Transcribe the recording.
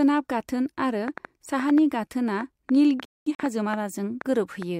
सोनाब गाथोन आरो साहानि गाथोनआ निलगिरि हाजोमालाजों गोरोबहैयो।